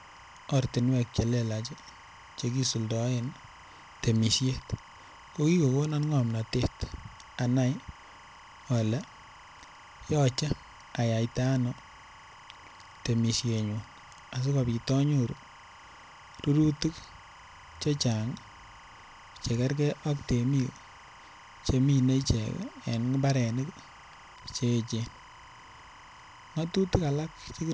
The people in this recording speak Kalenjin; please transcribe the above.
ortinwek che lelach ii che kisuldoen ii temisiet, ko kikokonon ngomnotet anai ale yoche ayaita ano temisienyun asikobit anyoru rurutik che chang ii che kerkei ak temik ii chemine ichek eng imbarenik ii che echen, ngatutik alak che